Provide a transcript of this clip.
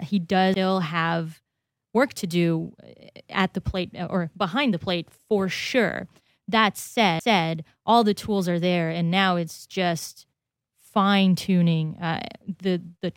he does still have work to do uh, at the plate uh, or behind the plate for sure that said all the tools are there and now it's just fine tuning uh, the the